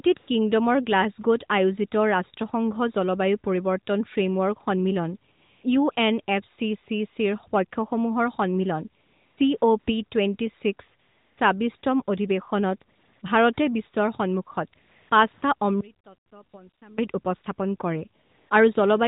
কিংডমৰ গ্লাছগ'ত আয়োজিত ৰাষ্ট্ৰসংঘ জলবায়ু পৰিৱৰ্তন ফ্ৰেমৱৰ্ক সন্মিলন U N F C C চিৰ পক্ষসমূহৰ সন্মিলন C O P twenty six ছাব্বিছতম অধিৱেশনত ভাৰতে বিশ্বৰ সন্মুখত পাঁচটা অমৃত তত্ত্ব পঞ্চামৃত উপস্থাপন কৰে আৰু জলবায়ু